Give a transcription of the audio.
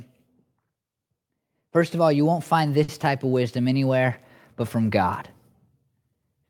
First of all, you won't find this type of wisdom anywhere but from God.